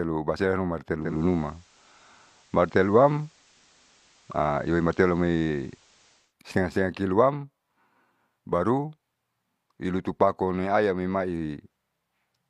baseanu martelu numa marteluam ihuimarteluai stengah stengah kiloam baru iulutupaku ne ayamemai